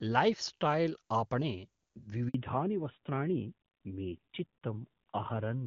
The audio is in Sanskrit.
लैफ्स्टैल् आपणे विविधानि वस्त्राणि मे चित्तम् अहरन्।